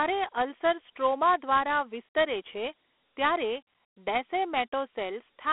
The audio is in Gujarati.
અલ્સર સ્ટ્રોમા દ્વારા વિસ્તરે છે ત્યારે ડેસેમેટોસેલ્સ